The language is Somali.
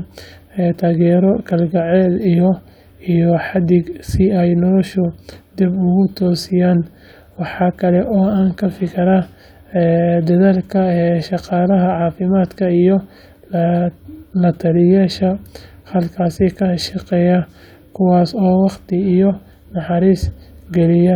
taageero, kalgacal iyo hagid si ay noloshooda dib ugu toosiyaan. Waxa kale oo aan ka fikirayaa dadaalka shaqaalaha caafimaadka iyo la-taliyeyaasha halkaas ka shaqeeya kuwaas oo waqti iyo naxariis gelinaya